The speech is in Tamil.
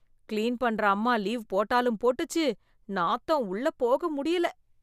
கிளீன் பண்ற அம்மா லீவ் போட்டாலும் போட்டுச்சு, நாத்தம், உள்ள போக முடியல.